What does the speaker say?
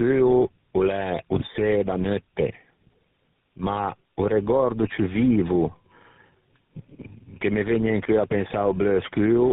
scuo o l'é o çê da neutte ma o regòrdo ciù vivo che me vëgne in cheu à pensâ a-o bleu scuo